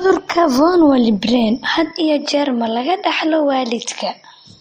Cudurka von Willebrand had iyo jeer ma laga dhaxlaa waalidka?